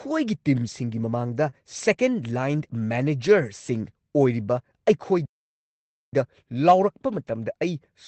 ꯑꯩꯈꯣꯏꯒꯤ ꯇꯤꯝꯁꯤꯡꯒꯤ ꯃꯃꯥꯡꯗ ꯁꯦꯀꯦꯟ ꯂꯥꯏꯟ ꯃꯦꯅꯦꯖꯔꯁꯤꯡ ꯑꯣꯏꯔꯤꯕ ꯑꯩꯈꯣꯏꯗ ꯂꯥꯎꯔꯛꯄ ꯃꯇꯝꯗ ꯑꯩ